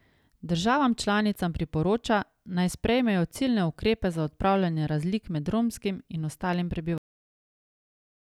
Državam članicam priporoča, naj sprejmejo ciljne ukrepe za odpravljanje razlik med romskim in ostalim prebivalstvom.